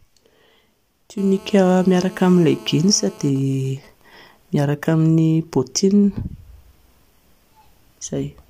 Tunik miaraka amin'ny leggins dia miaraka amin'ny bottin, izay